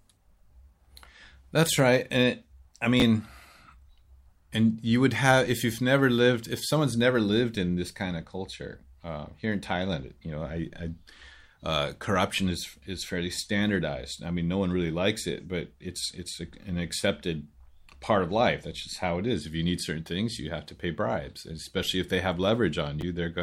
That's right. And it, I mean, and you would have, if you've never lived, if someone's never lived in this kind of culture uh, here in Thailand, you know, I, I uh, corruption is is fairly standardized. I mean, no one really likes it, but it's it's an accepted part of life. That's just how it is. If you need certain things, you have to pay bribes. And especially if they have leverage on you, they're going